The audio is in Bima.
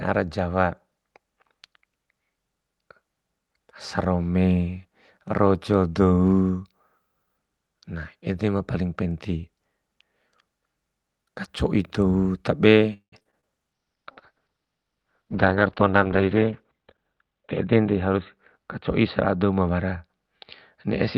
ara jawa, sarome, rojo dou, na ede ma paling penti, kacoi dou, tabe dana ra tondam ndaire, ta ede nda'i harus, kaco'i sera'a dou ma wara. Ne'esi